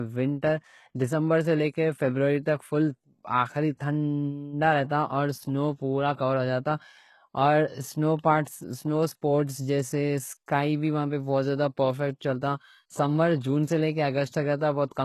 ونٹر ڈسمبر سے لے کے فبروری تک پھول آخری تھنڈا رہتا۔ اور سنو پورا کور ہو جاتا۔ اور سنو اسپورٹس جیسا اسکی بھی وہاں پہ بہت زیادہ پرفیکٹ چلتا۔ سمر جون سے لے کے اگست تک چلتا، بہت کم